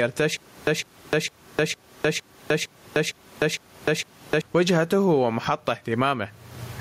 يرتشف وجهته ومحط اهتمامه